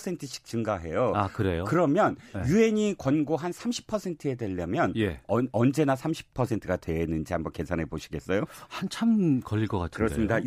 2%씩 증가해요. 아 그래요? 그러면 네. 유엔이 네. 권고 한 30%에 되려면 예. 어, 언제나 30%가 되는지 한번 계산해 보시겠어요? 한참 걸릴 것 같은데. 그렇습니다.